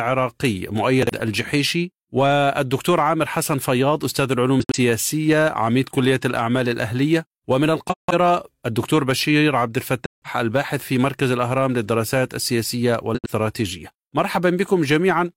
العراقي مؤيد الجحيشي والدكتور عامر حسن فياض استاذ العلوم السياسيه عميد كليه الاعمال الاهليه ومن القاهره الدكتور بشير عبد الفتاح الباحث في مركز الاهرام للدراسات السياسيه والاستراتيجيه. مرحبا بكم جميعا